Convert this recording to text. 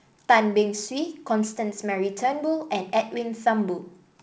Tan Beng Swee Constance Mary Turnbull and Edwin Thumboo